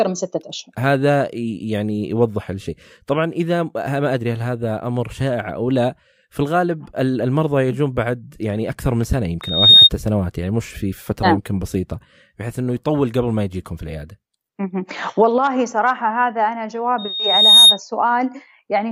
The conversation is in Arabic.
من سته اشهر هذا يعني يوضح الشيء طبعا اذا ما ادري هل هذا امر شائع او لا في الغالب المرضى يجون بعد يعني اكثر من سنه يمكن او حتى سنوات يعني مش في فتره نعم. يمكن بسيطه بحيث انه يطول قبل ما يجيكم في العياده والله صراحه هذا انا جوابي على هذا السؤال يعني